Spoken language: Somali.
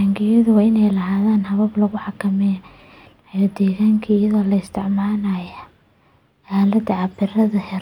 Taangiyada waa inay lahaadaan habab lagu xakameynayo deegaanka iyadoo la isticmaalayo aaladaha cabbira